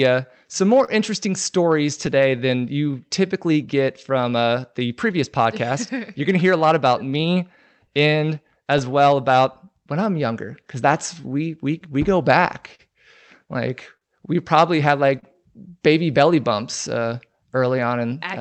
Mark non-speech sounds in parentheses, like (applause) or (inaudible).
uh, some more interesting stories today than you typically get from uh, the previous podcast. (laughs) You're going to hear a lot about me and as well about when I'm younger, because that's we we we go back. Like we probably had like baby belly bumps uh, early on and at